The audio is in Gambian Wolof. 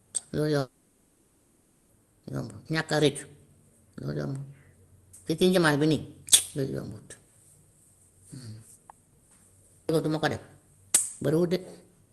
loolu yombut, ñàkk a rëccu loolu yombut ci ci jamano bi nii loolu yombut. Loolu du ma ko def bariwut de,